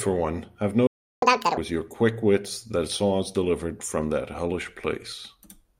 for one have no doubt that it was your quick wits that saw us delivered from that hellish place.